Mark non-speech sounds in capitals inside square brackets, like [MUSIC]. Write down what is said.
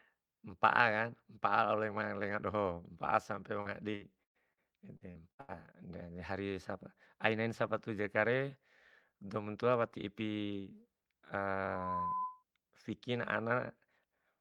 Mpa'a kan, mpa'a lao [UNINTELLIGIBLE] lenga doho, mpa'a sampe aima nggadi, ede mpa'a [UNINTELLIGIBLE] ainain sabtu dekare dou man tua wati ipi [HESITATION] fikina ana